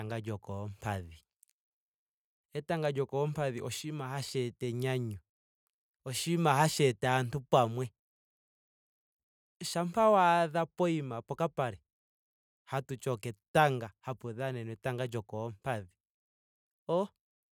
etanga lyokoompadhi. Etanga lyokoompadhi oshinima hashi eta enyanyu. Oshinima hashi eta aantu pamwe. Shampa waadha poyima pokapale hatu ti oketanga hapu dhanenwa etanga lyokoompadhi o